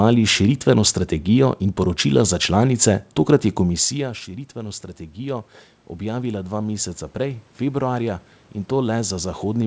širitveno strategijo in poročila za članice, tokrat je komisija širitveno strategijo objavila dva meseca prej, februarja, in to le za Zahodni Balkan.